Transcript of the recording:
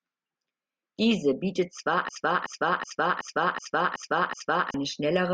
Diese bietet zwar eine schnellere